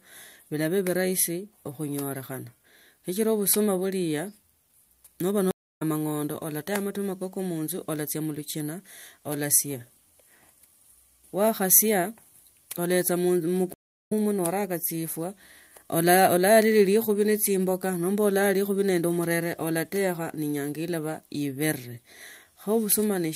bila ba bjrahisi okhunyela khana sichila busuma bwa liya noba nobula amangondo olataya matuma ko munzu olachia mubuchina olasia wakhasia olechamunzu mumukanda mumwo norako chifwa olarine chikhubi ne chimboka nomba olaaya lukhubi nende murene olatekha ne enyanga ilabaa ibire kho busuma